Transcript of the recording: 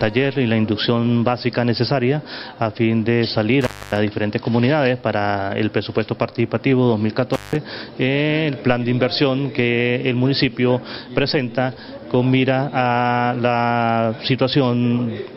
taller y la inducción básica necesaria a fin de salir diferentes comunidades para el presupuesto participativo 2014, eh, el plan de inversión que el municipio presenta con mira a la situación